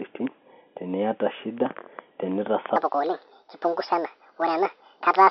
teniata shida tenitasapuka oleng keipunguza ena, ore ena kataasa